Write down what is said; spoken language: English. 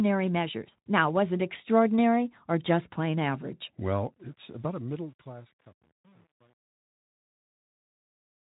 Measures. Now, was it extraordinary or just plain average? Well, it's about a middle class couple mm. who hmm. fights very hard to discover a cure